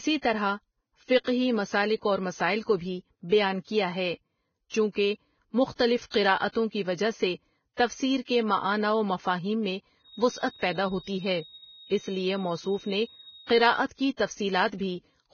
اسی طرح فقہی مسالک اور مسائل کو بھی بیان کیاہے، چونکہ مختلف قرأ توں کی وجہ سے تفسیر کے معانی ومفاہیم میں وسعت پیدا ہوتی ہے اس لیے موصوف نے قرأ ت کی تفصیلات بھی